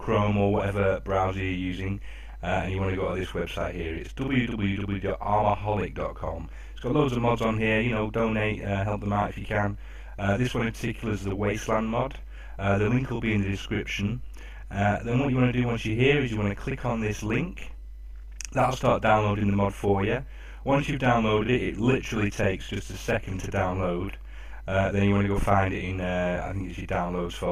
Chrome or whatever browser you're using uh, and you want to go to this website here. It's www.armaholic.com. It's got loads of mods on here, you know, donate, uh, help them out if you can. Uh, this one in particular is the Wasteland mod. Uh, the link will be in the description. Uh, then what you want to do once you're here is you want to click on this link. That'll start downloading the mod for you. Once you've downloaded it, it literally takes just a second to download. Uh, then you want to go find it in, uh, I think it's your downloads folder,